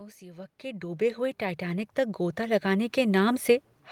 उस युवक के डूबे हुए टाइटैनिक तक गोता लगाने के नाम से